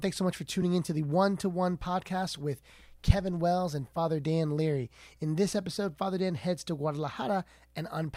thanks so much for tuning in to the One to One podcast with Kevin Wells and Father Dan Leary. In this episode, Father Dan heads to Guadalajara and unpacks